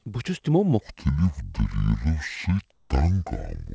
بہٕ چھس تمو مختلف دلیلو سۭتۍ تنگ آمت